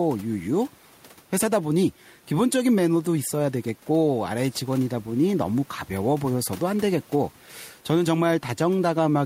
유유. 회사다 보니 기본적인 매너도 있어야 되겠고 아래 직원이다 보니 너무 가벼워 보여서도 안 되겠고 저는 정말 다정다감하게